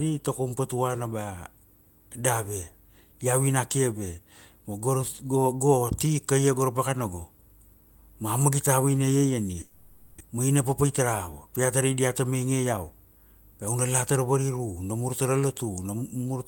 pi takaum patuana, bea, dave, iau ina ki ave. Ma go ra, go go ati, kaia go ra pakana go. Ma magit ava ina iaian ia. Ma ina papait ra ava. Pi a tarai diata mainge iau. Iau una la tara variru. Una mur tara latu, una mur